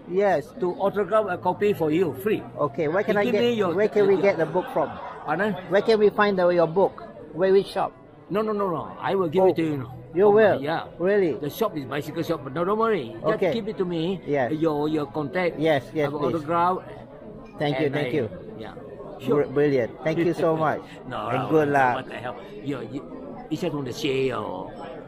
Yes, to autograph a copy for you, free. Okay, where can I get? Your, where can we get the book from? Where can we find the, your book? Where we shop? No, no, no, no. I will give oh, it to oh, you. You oh, will? My, yeah. Really? The shop is bicycle shop, but no, don't worry. Just okay. give it to me. Yes. Your your contact. Yes, yes. autograph. Thank you, thank I, you. Yeah. Sure. Brilliant. Thank you so much. no, and no, good luck. What the hell? You, you, you just want to share your